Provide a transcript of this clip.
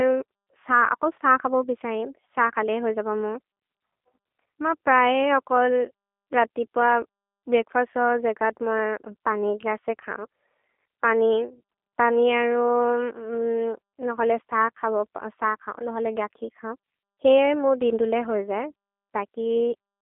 अकोल् सथ् खब बिसयिम्, सथ् खले होजब मोइ। मोइ प्रए अकोल् रति प ब्रेअक्फस्तोद् जेकद् मोइ पनि एक् ग्लस् से खौ। पनि, पनि अरो नहोले सथ् खब, सथ् खौ, नहोले ग्यखि खौ। हेरे मोइ दिन् धुने होजर्, तकि